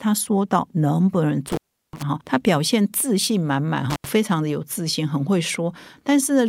他说到能不能哈。他表现自信满满哈，非常的有自信，很会说。但是呢，